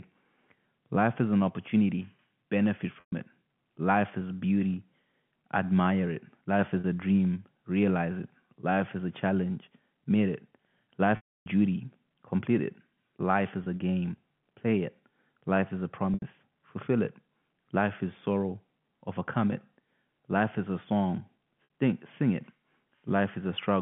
Life is an opportunity, benefit from it. Life is beauty, admire it. Life is a dream, realize it. Life is a challenge, meet it. Life duty, complete it. Life is a game, play it. Life is a promise, fulfill it. Life is sorrow, overcome it. Life is a song, Stink, sing it. Life is a struggle.